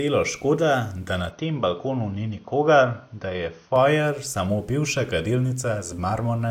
zdelo škoda, da na tem balkonu ni nikogar, da je fojer samo bivša kadilnica z marmornatimi